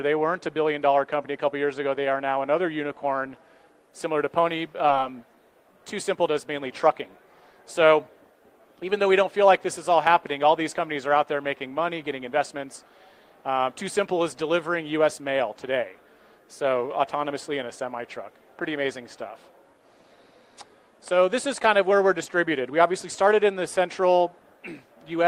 they weren't a billion dollar company a couple years ago. They are now another unicorn, similar to Pony. Um, TuSimple does mainly trucking. So even though we don't feel like this is all happening, all these companies are out there making money, getting investments. Uh, Too Simple is delivering US mail today. So autonomously in a semi truck. Pretty amazing stuff. So this is kind of where we're distributed. We obviously started in the central